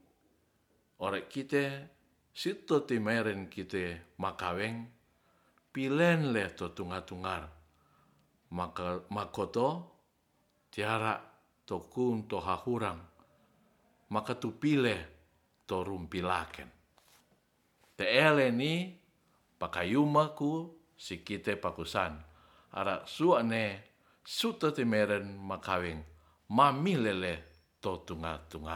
ore'kite si'te temeren kite makaweng pileler to tunga-tungar makoto tiara toku tohuha hurang makatonpile torumpilaken te'e leni pakayummaku sikite pakusan ara'su'ene sute timeren makaweng mamilele tou tungar-tungar